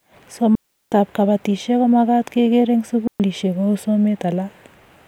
Somanet ab kabatishet ko magat keger eng sukulishek kou somet alak